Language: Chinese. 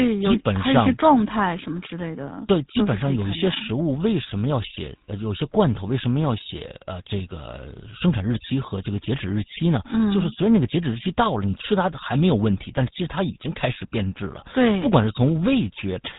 对，基本上有一些状态什么之类的。对，基本上有一些食物为什么要写？呃，有些罐头为什么要写？呃，这个生产日期和这个截止日期呢？嗯，就是虽然那个截止日期到了，你吃它还没有问题，但是其实它已经开始变质了。对，不管是从味觉